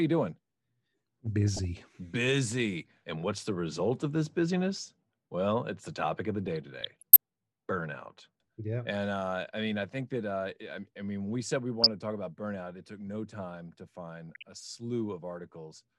you doing? Busy. Busy. And what's the result of this busyness? Well, it's the topic of the day today. Burnout. Yeah. And uh, I mean, I think that uh, I, I mean, we said we wanted to talk about burnout. It took no time to find a slew of articles